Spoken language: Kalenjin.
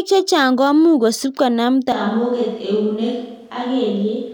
chechang komuch kosib konam tamoget eunek ak kelyek